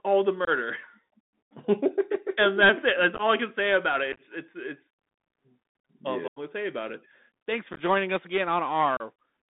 all the murder. and that's it. That's all I can say about it. It's it's it's yeah. all I'm gonna say about it. Thanks for joining us again on our